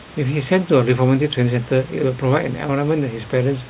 if he's sent to a reformative training centre it would provide an environment that his parents